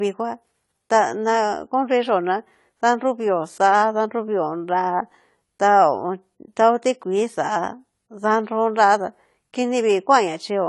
vikoá ta na konruiyó ná, danruvio xá da nruvió nrá, ta ho o on. taó tikuii xá danró ta kini vii kuanñá chí ho